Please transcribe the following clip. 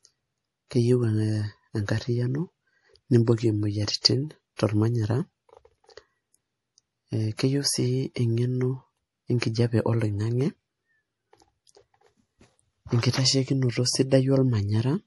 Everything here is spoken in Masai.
keyieu enkarriyiano nibokie moyiaritin tormanyara, keyieu si eng'eno enkijape oloing'ang'e, orkitashokinoto sidai lormanyara,